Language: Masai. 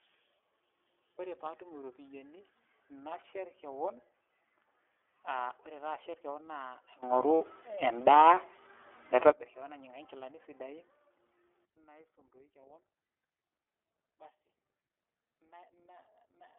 ore pee atum iropiyiani nashet kewon, ore taa ashet kewon naa inkoiru endaa, naitobir kewon ai inyiangu ingilani sidain, naisum toi kewon basi